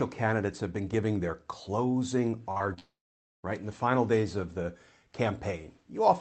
candidates have been giving their closing arguments, right, in the final days of the campaign. You often